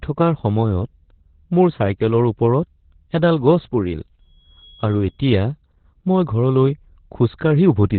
থকাৰ সময়ত মোৰ চাইকেলৰ ওপৰত এডাল গছ পৰিল, আৰু এতিয়া মই ঘৰলৈ খোজ কাঢ়ি উভতি